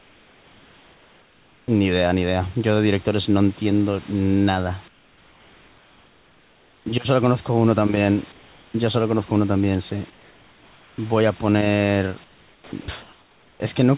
ni idea, ni idea. Yo de directores no entiendo nada. Yo solo conozco uno también. Yo solo conozco uno también, sí. Voy a poner... Es que no